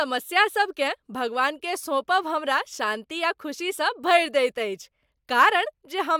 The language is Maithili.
समस्यासभकेँ भगवानकेँ सौंपब हमरा शान्ति आ खुशीसँ भरि दैत अछि कारण जे